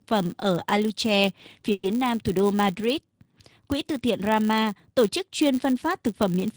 phẩm ở Aluche, phía nam thủ đô Madrid. Quỹ từ thiện Rama, tổ chức chuyên phân phát thực phẩm miễn